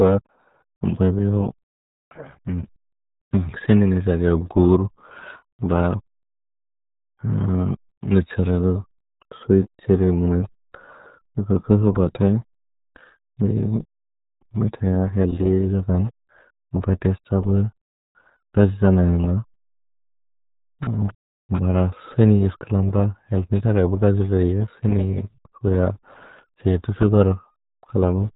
ब अम्बै बिहौ सिनि निस केओ गुर् ब नतुरलो, स्वीत् छेरे मुने। भक होब बतै, मेतैयार् हेल्दिआर् जकान्। भतैस् तबु कजि जन जुन्ग। भर सिनि इसि कल अम्ब हेल्दिआर् जक एब कजि जैयार्। सिनि कुया तुसेकर् कल मुने।